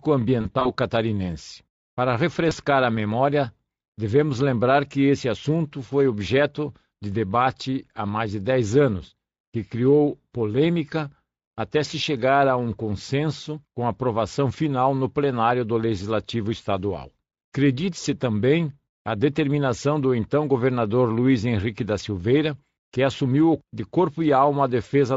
Ambiental Catarinense. Para refrescar a memória, devemos lembrar que esse assunto foi objeto de debate há mais de 10 anos, que criou polêmica até se chegar a um consenso com aprovação final no plenário do Legislativo Estadual acredite se também a determinação do então governador Luiz Henrique da Silveira, que assumiu de corpo e alma a defesa